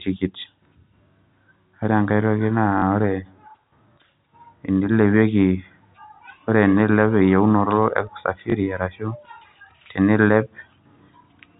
tikit. Ore enkae toki naa ore enilepieki ore enilep eyeunoto e kusafiri arashu teniilep